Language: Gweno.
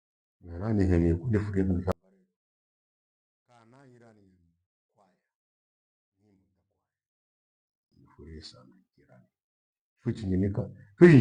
Ena nihi nikunde furie kwani safari edo kana hiranii kwaya, nyimbo gha kwaya nifurie sana, kiran fuchininika phiri